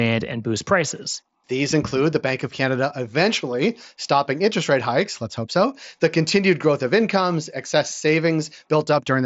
demand and boost prices. These include the Bank of Canada eventually stopping interest rate hikes, let's hope so, the continued growth of incomes, excess savings built up during